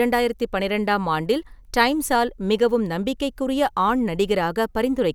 இரண்டாயிரத்து பன்னிரெண்டாம் ஆண்டில் டைம்ஸால் மிகவும் நம்பிக்கைக்குரிய ஆண் நடிகராக